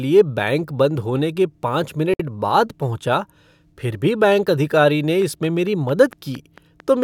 लिए बैंक बंद होने के पाँच मिनट बाद पहुँचा फिर भी बैंक अधिकारी ने इसमें मेरी मदद की तो